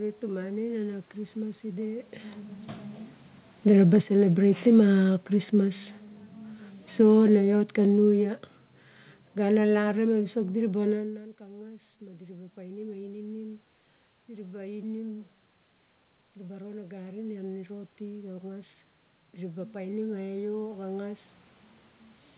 tumangain ana krismas, tide. Dira ba selebratim a krismas so na iot ka niu yia. Gana larim a visok diraba nan a nan ka ngas, ma dira ba painim aininim, dira ba inim, dira ba ron ogarin a niro ti xa ngas, dira ba painim a xo xa ngas.